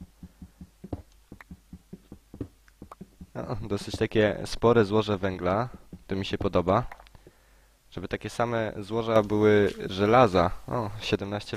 No, dosyć takie spore złoże węgla. To mi się podoba. Żeby takie same złoża były żelaza. O, 17